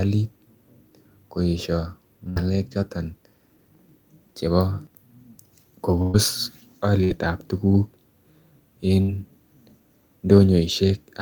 koyesho ngalek choton chebo Kobos olietab tukuk indonyoishek